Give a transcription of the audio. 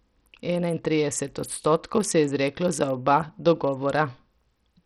Enaintrideset odstotkov se je izreklo za oba dogovora.